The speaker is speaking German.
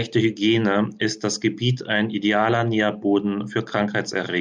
Hygiene ist das Gebiet ein idealer Nährboden für Krankheitserreger.